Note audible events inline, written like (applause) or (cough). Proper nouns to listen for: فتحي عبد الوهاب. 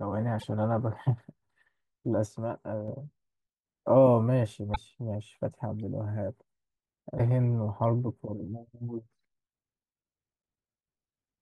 ثواني عشان أنا بحب (laughs) الأسماء آه آه، ماشي ماشي ماشي فتحي عبد الوهاب الكاهن وحرب كرموز